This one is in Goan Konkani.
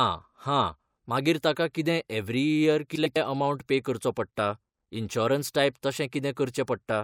आं हां, मागीर ताका कितें एवरी इयर कितले अमावंट पे करचो पडटा, इन्शुरंस टायप तशें कितें करचें पडटा